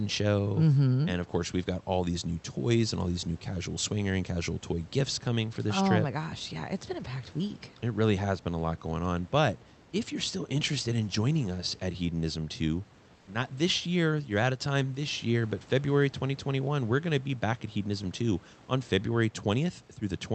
show, mm-hmm. and of course, we've got all these new toys and all these new casual swinger and casual toy gifts coming for this oh trip. Oh my gosh, yeah, it's been a packed week. It really has been a lot going on, but if you're still interested in joining us at Hedonism Two. Not this year, you're out of time this year, but February 2021, we're going to be back at Hedonism 2 on February 20th through the